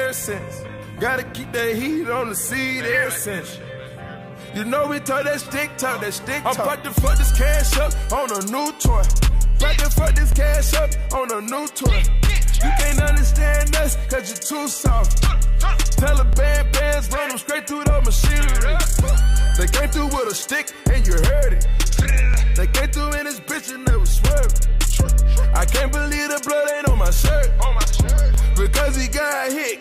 there since. Gotta keep that heat on the seed air since. You know we talk that stick talk, that stick talk. I'm about to fuck this cash up on a new toy. About fuck this cash up on a new toy. You can't understand us, cause you're too soft. Tell band bands run them straight through the machinery. They came through with a stick and you heard it. They came through in this bitch and they was swerving. I can't believe the blood ain't on my shirt. Because he got hit